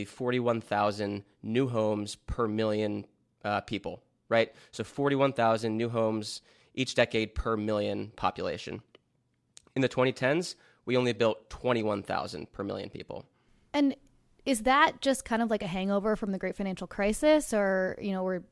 41,000 new homes per million uh, people, right? So, 41,000 new homes each decade per million population. In the 2010s, we only built 21,000 per million people. And is that just kind of like a hangover from the great financial crisis or you know we're